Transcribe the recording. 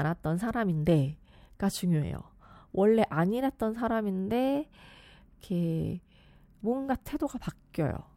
않았던 사람인데가 중요해요. 원래 안일했던 사람인데 이렇게 뭔가 태도가 바뀌어요.